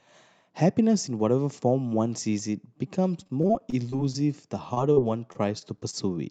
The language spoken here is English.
happiness in whatever form one sees it becomes more elusive the harder one tries to pursue